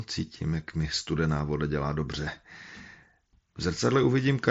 cítím, jak mi studená voda dělá dobře. V zrcadle uvidím